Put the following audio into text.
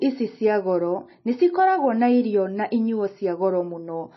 ici cia goro nĩcikoragwo na irio na inyuo cia goro muno